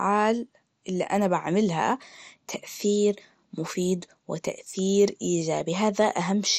اللي أنا بعملها تأثير مفيد, وتأثير إيجابي, هذا أهم